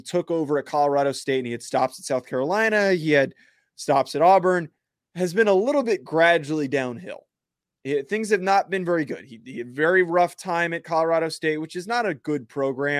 took over at Colorado State and he had stops at South Carolina, he had stops at Auburn, has been a little bit gradually downhill. It, things have not been very good. He, he, had a very rough time at Colorado State, which is not a good program.